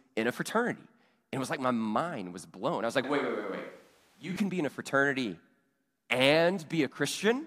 in a fraternity. And it was like my mind was blown. I was like, wait, wait, wait, wait. You can be in a fraternity and be a Christian,